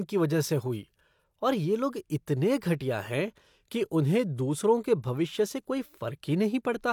की वजह से हुई और ये लोग इतने घटिया हैं कि उन्हें दूसरों के भविष्य से कोई फर्क ही नहीं पड़ता